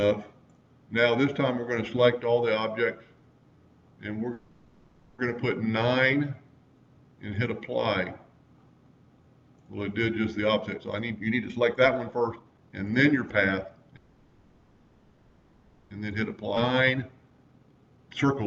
enough. Now this time we're going to select all the objects and we're going to put 9 and hit apply. Well, it did just the opposite. So I need you need to select that one first and then your path and then hit apply. 9 circles